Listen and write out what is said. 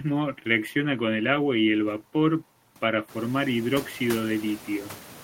reacciona con el agua y el vapor para formar hidróxido de litio.